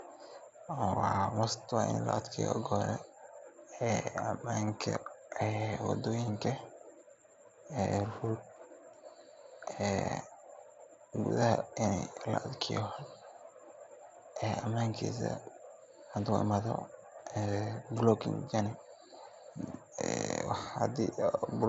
lahaa, waxaana muhiim ah in marka hore la adkeeyo amniga waddooyinka. Tani waxay suurta gelinaysaa in safarka uu noqdo mid nabad ah, qofkuna uu si kalsooni leh ugu safro meel kasta oo uu rabo. Waxaa sidoo kale muhiim ah in la helo nidaam hufan oo lagu diiwaangeliyo dadka safarka bixinaya iyo kuwa raacaya, si loo hubiyo badqabka iyo la socodka dhaqdhaqaaqa. Amniga waddooyinka, ilaalinta xeerarka gaadiidka, iyo hubinta in darawaliintu yihiin kuwa aqoon u leh shaqadooda, dhammaantood waa waxyaabaha aas-aaska u ah safar nabad